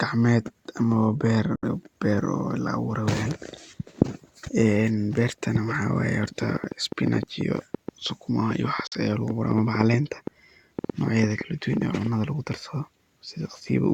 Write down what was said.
kacmeet oo beer la abuuray ee beerta waxaywaye hoorta/ Spanach Sukima iyo waxaas Aya lagu beeray ee muhim utahaya ugali lagu darsadih